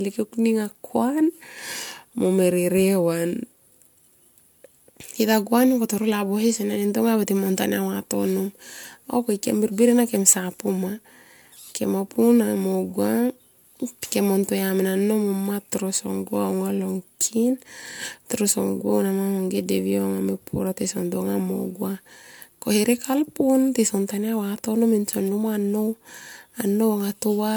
valilikuk ni nga kuan mo ririe van. Tita gua na mo kotoro labuhe sene nin ntoya pe timo ntanya vatono. O ko ikem birbir enama kemsa pu ma. Kemo puna keno ntoya min. Annou mo amma toro son gua long ngkin toro song go aniama ge devi yo anga me pur anga tison tonga mo gua ko herekalpun tison ntaya vatono tson lunga mo a nnou, annou anga tovare